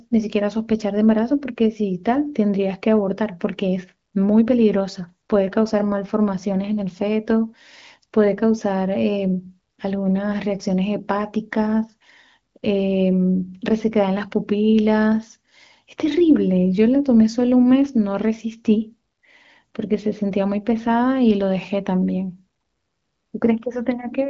ni siquiera sospechar de embarazo porque si tal, tendrías que abortar porque es muy peligrosa. Puede causar malformaciones en el feto, puede causar eh, algunas reacciones hepáticas eh, resequedad en las pupilas. Es terrible. Yo la tomé solo un mes, no resistí porque se sentía muy pesada y lo dejé también. ¿Tú crees que eso tenga que